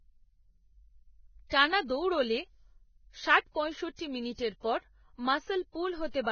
টানা দৌড়লে ষাটপঁয়ষট্টি মিনিটের পর মাসল পুল হতে